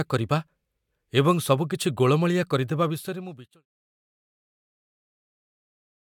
କରିବା ଏବଂ ସବୁକିଛି ଗୋଳମାଳିଆ କରିଦେବା ବିଷୟରେ ମୁଁ ବିଚଳିତ, ଯେହେତୁ ମୁଁ ପୂର୍ବରୁ ସର୍ବଦା